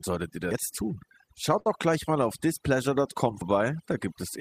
solltet ihr das jetzt tun. Schaut doch gleich mal auf thisispleasure.com vorbei, da gibt es